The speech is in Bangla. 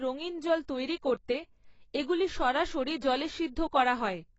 রঙিন জল তৈরি করতে এগুলি সরাসরি জলে সিদ্ধ করা হয়।